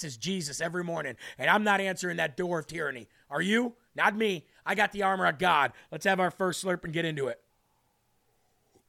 is Jesus every morning. And I'm not answering that door of tyranny. Are you? Not me. I got the armor of God. Let's have our first slurp and get into it.